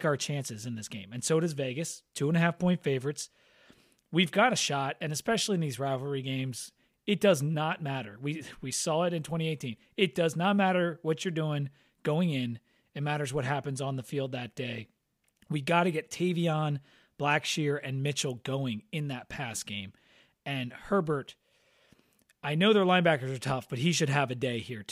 our chances in this game, and so does Vegas. Two and a half point favorites. We've got a shot, and especially in these rivalry games, it does not matter. We we saw it in 2018. It does not matter what you're doing going in. It matters what happens on the field that day. We got to get Tayvion, Blackshear, and Mitchell going in that pass game. And Herbert, I know their linebackers are tough, but he should have a day here